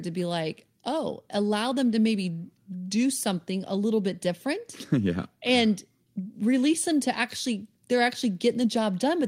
to be like, oh, allow them to maybe do something a little bit different. yeah. And release them to actually, they're actually getting the job done, but